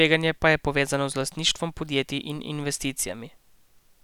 tveganje pa je povezano z lastništvom podjetij in investicijami.